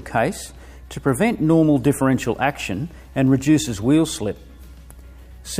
case to prevent normal differential action and reduces wheel slip.